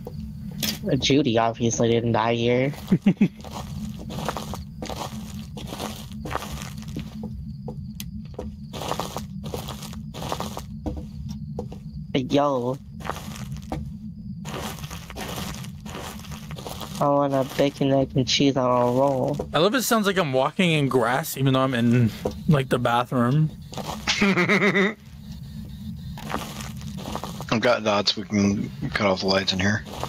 Judy obviously didn't die here. Yo, I want a bacon, egg, and cheese on a roll. I love it sounds like I'm walking in grass, even though I'm in, like, the bathroom. I've got dots. We can cut off the lights in here.